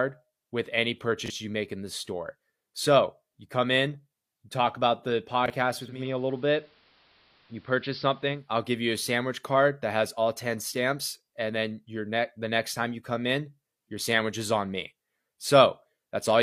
with any purchase you make in the store. So you come in, talk about the podcast with me a little bit, you purchase something, I'll give you a sandwich card that has all 10 stamps. And then your ne- the next time you come in, your sandwich is on me. So that's all